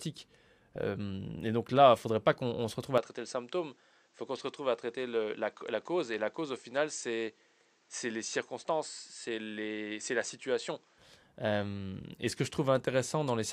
Euh, et donc là, il faudrait pas qu'on se retrouve à traiter le symptôme. Il faut qu'on se retrouve à traiter la, cause. Et la cause, au final, c'est les circonstances, c'est la situation. Euh, et ce que je trouve intéressant dans les